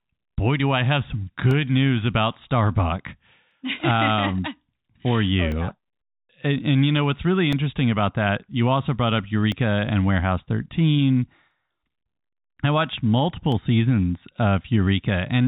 boy, do I have some good news about Starbuck. Um, for oh, you. Oh, yeah. and, and you know what's really interesting about that? You also brought up Eureka and Warehouse 13. I watched multiple seasons of Eureka, and